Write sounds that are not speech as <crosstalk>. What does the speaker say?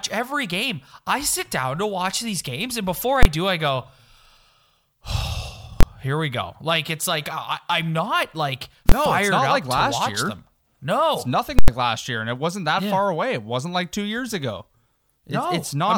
every game. I sit down to watch these games, and before I do, I go, oh, <sighs> "Here we go." Like it's like I, am not like no, fired it's not up like last year. Them. No, it's nothing like last year, and it wasn't that yeah. far away. It wasn't like two years ago. It, no, it's not,